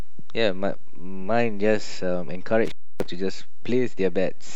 yea mine mine just err encourage to just place their bets